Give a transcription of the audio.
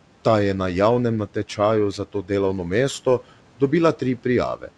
Ta je na javnem natečaju za to delovno mesto dobila tri prijave.